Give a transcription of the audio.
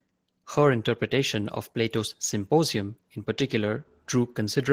Her interpretation of Plato's "Symposium" in particular drew considerable